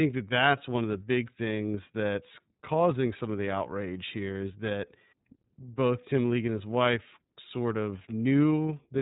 think that that's one of the big things that's causing some of the outrage here is that both Tim League and his wife sort of knew that